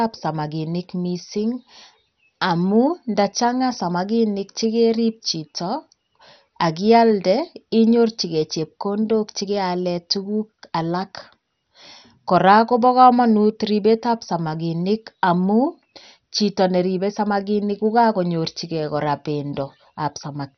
samaginik mising amun ndachanga samagik chegerip chito ak ialde, inyirchigei chepkondok che keale tuguk alak. Kora kobo kamanut ribetab samaginik amu, chito neribe samaginik kogagonyorchigei kora bendoab samakiat.